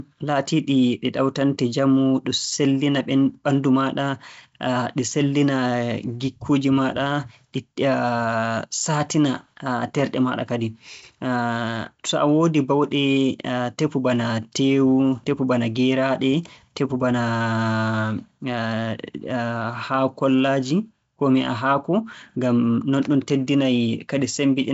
laatiiɗi ɗi ɗawtante njamu ɗi sellina ɓen- banndu maaɗa, ɗi sellina gikkuuji maaɗa, ɗi saatina terɗe maaɗa kadi. So a woodi baawɗe tefu bana teewu, tefu bana geeraaɗe, tefu bana haakollaaji koo mi wi'a haako. Ngam nonɗum teddinay, kadi semmbiɗinay,